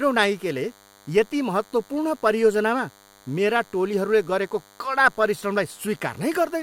नाइकेले यति महत्त्वपूर्ण परियोजनामा मेरा टोलीहरूले गरेको कडा परिश्रमलाई स्वीकार नै गर्दैनन्।